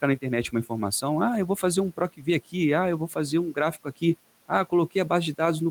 na internet uma informação, ah, eu vou fazer um PROC-V aqui, ah, eu vou fazer um gráfico aqui, ah, coloquei a base de dados no